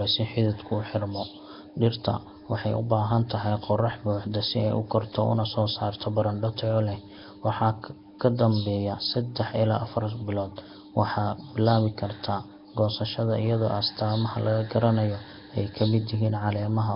si xididku u xirmo. Dhirta waxay u baahan tahay qorax buuxda si ay u korto una soo saarto barandho tayo leh. Wixii ka dambeeya saddex ilaa afar bilood, waxaad bilaabi kartaa goosashada, iyadoo astaamaha laga garanayo ay ka mid yihiin caleemaha